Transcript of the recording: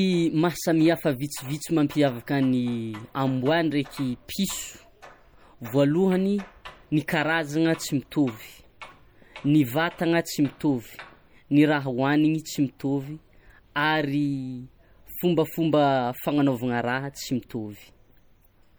mahasamihafa vitsivitsy mampiavaka ny amboà ndraiky piso: voalohany ny karazagna tsy mitôvy, ny vatagna tsy mitôvy, ny raha oanigny tsy mitôvy ary fombafomba fagnanaovagna raha tsy mitôvy.